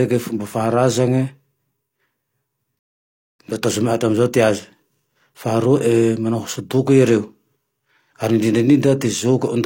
dreke ty fomba faharazany e mbô tazominy hatramizao ty aze, faharoa manao hoso-doko ereo, ary indrindraindrindra ty zakio